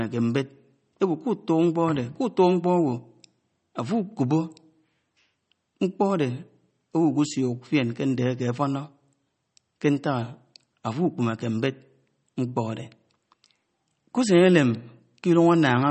mbed, ewo kútúk ṉkṕọ áde, kútúk ṉkṕọ ágw̄o, áfo̱ ukobo, nkpo̱ áde áwọ kú súk fién ke nde ake afono, ke ntak?afo ukpeme ke mbed ṉkpọ áde. Kúsén élem ke llung annag,